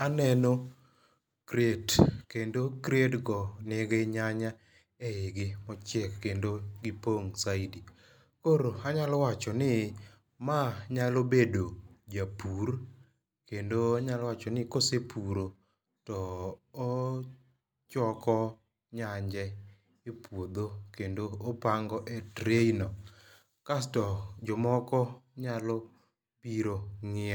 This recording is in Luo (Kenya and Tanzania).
aneno crate kendo kredgo nigi nyanya eigi ochiek kendo gipong saidi. Koro anyalo wacho ni ma nyalo bedo japur kendo nyalo wacho ni kosepuro to ochoko nyanje e puodho kendo opango e tray no kasto jomoko nyalo biro ng'iewo